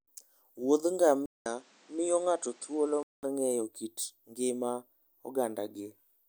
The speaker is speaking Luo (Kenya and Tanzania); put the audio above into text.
Wuoth ngamia miyo ng'ato thuolo mar ng'eyo kit ngima ogandagi.